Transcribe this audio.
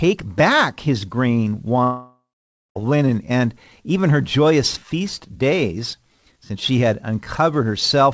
take back his grain, wine, linen, and even her joyous feast days. Since she had uncovered herself